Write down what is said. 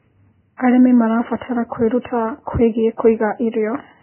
Arĩmĩ marabatara kwĩrũta kwĩgĩe kũĩga ĩrĩo